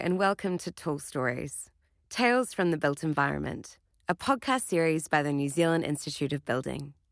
and welcome to Tall Stories Tales from the Built Environment, a podcast series by the New Zealand Institute of Building.